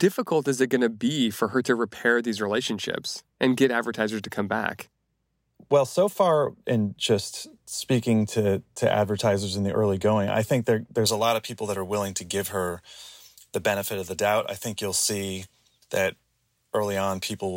difficult is it going to be for her to repair these relationships and get advertisers to come back? Well, so far, in just speaking to to advertisers in the early going, I think there, there's a lot of people that are willing to give her the benefit of the doubt. I think you'll see that early on, people